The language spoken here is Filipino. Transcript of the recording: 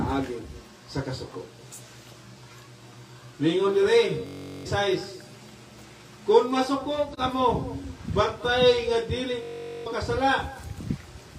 pinaagi sa kasuko. Lingon dire 76 kung masuko ka mo, bantay nga dili makasala.